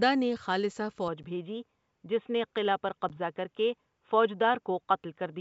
نے خالصہ فوج بھیجی جس نے قلعہ پر قبضہ کرکے فوجدار کو قتل کر